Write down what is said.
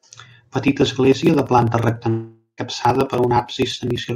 Petita església de planta rectangular capçada per un absis semicircular